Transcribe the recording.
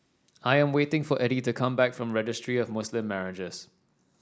I am waiting for Eddy to come back from Registry of Muslim Marriages